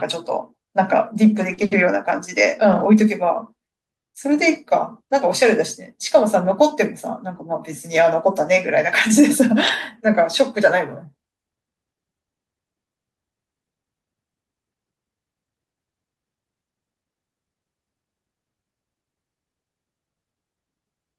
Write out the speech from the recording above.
かちょっと、なんかディップできるような感じで、うん、置いとけば、それでいいか。なんかおしゃれだしね。しかもさ、残ってもさ、なんかまあ別に、あ、残ったね、ぐらいな感じでさ、なんかショックじゃないもんね。